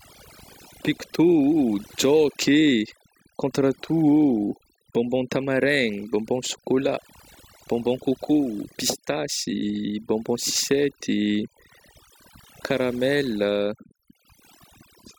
pecto ô, jôky eh, contre toux ô, bonbon tamaraigna, bonbon sôkola, bonbon coco, pistasy, bonbon sisety, caramel ah, zay.